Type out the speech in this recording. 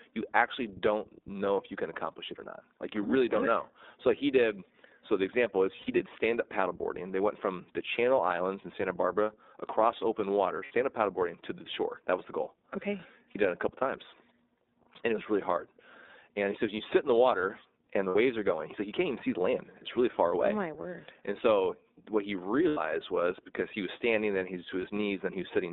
you actually don't know if you can accomplish it or not. Like you oh really don't know. So he did. So the example is he did stand up paddleboarding. They went from the Channel Islands in Santa Barbara across open water, stand up paddleboarding to the shore. That was the goal. Okay. He done it a couple times, and it was really hard. And he says, when you sit in the water, and the waves are going. He's like, you can't even see the land. It's really far away. Oh my word. And so what he realized was because he was standing, then he's to his knees, then he was sitting